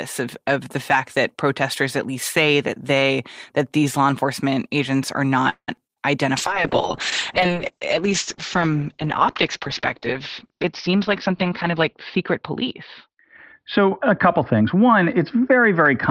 this, of, of the fact that protesters at least say that they that these law enforcement agents are not identifiable. And at least from an optics perspective, it seems like something kind of like secret police. So a couple things. One, it's very, very